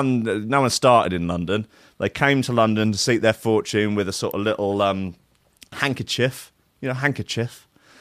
one, no one started in London. They came to London to seek their fortune with a sort of little um, handkerchief, you know, handkerchief